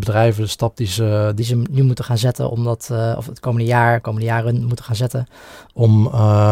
bedrijven de stap die ze, die ze nu moeten gaan zetten, omdat, of het komende jaar, komende jaren moeten gaan zetten, om ehm,